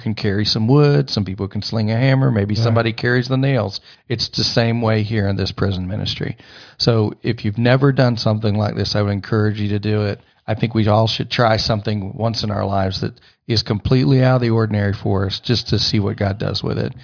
can carry some wood, some people can sling a hammer, maybe somebody carries the nails. It's the same way here in this prison ministry. So if you've never done something like this, I would encourage you to do it. I think we all should try something once in our lives that is completely out of the ordinary for us just to see what God does with it.